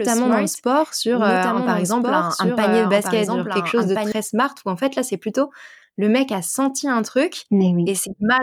le smart, notamment dans le sport, sur, euh, par exemple, un, un, panier de basket, genre quelque chose de très smart, où en fait, là, c'est plutôt le mec a senti un truc et c'est